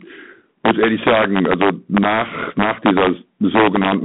muss ehrlich sagen, also nach, nach dieser sogenannten